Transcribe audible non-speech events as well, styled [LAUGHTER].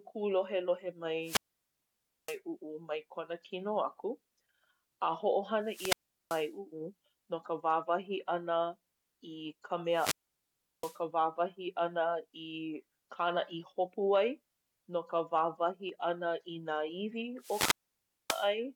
kūlohelohe mai māiʻuʻu mai kona kino aku. A hoʻohana māiʻuʻu no ka wāwahi ʻana [HESITATION] i ka ka wāwahi ʻana i kāna i hopu ai. No ka wāwahi ʻana i nā iwi